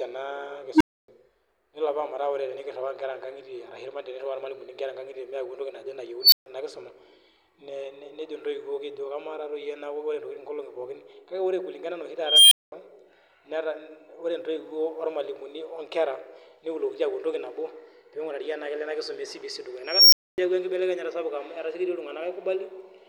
enaakisuma nelo apa ometaa tenikiriwaa inkera inkankitie ashu teniriwaa ilmalimuni inkera inkankitie meeu entoki naje nayiouni tenakisuma nejo intoiwuo ama taatoi enaa keji intokitin inkolonki pookin, kake ore kulingana ana ore oshi taata tenkopang',ore intoiwuo, olmalimui, onkera niulokitio aaku entoki nabo pee inkurari enaa kelo ena kisuma e CBC dukuya. eeau enkibekenyata sapuk amu etasiokito iltunganak aikubal,